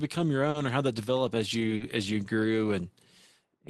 become your own, or how that develop as you as you grew and